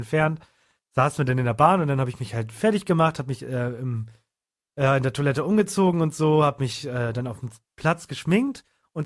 entfernt. Saßen wir dann in der Bahn und dann habe ich mich halt fertig gemacht, habe mich äh, im, äh, in der Toilette umgezogen und so, habe mich äh, dann auf dem Platz geschminkt und